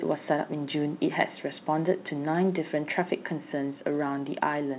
was set up in June it has responded to nine different traffic concerns around the island